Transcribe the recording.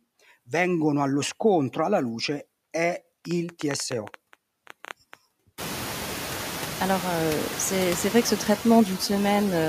vengono allo scontro, alla luce, è il TSO. Alors, euh, c'est vrai que ce traitement d'une semaine